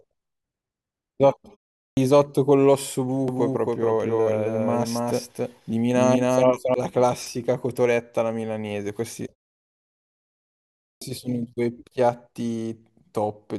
Risotto risotto con l'osso buco è proprio il, il must di Milano, se no la classica cotoletta alla milanese. Questi, questi sono i due piatti top,